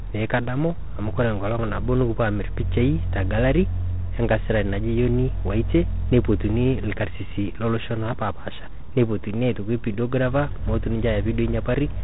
ee kadamu amu koree nikipuo amirr mpishai te gallery enkasirani naji eunice waite neipotuni ilkarsisi lolosho opasha neitoki videographer neponu aya vidio